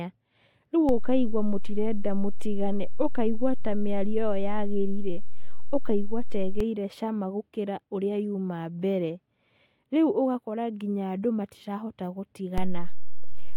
Rĩu ũkaigua mũtirenda mũtigane, ũkaigua ta mĩario ĩyo yagĩrire, ũkaigua ta mĩario ĩyo ĩgĩire cama gũkĩra ũrĩa yuma mbere, rĩu ũgakora andũ ona matirahota gũtigana.